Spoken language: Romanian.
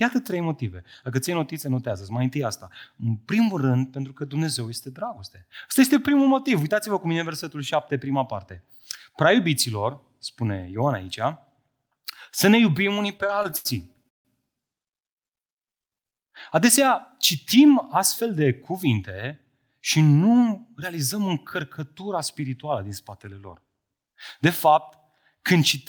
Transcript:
Iată trei motive. Dacă ții notițe, notează mai întâi asta. În primul rând, pentru că Dumnezeu este dragoste. Asta este primul motiv. Uitați-vă cu mine versetul 7, prima parte. Prea iubiților, spune Ioan aici, să ne iubim unii pe alții. Adesea citim astfel de cuvinte și nu realizăm încărcătura spirituală din spatele lor. De fapt, când citesc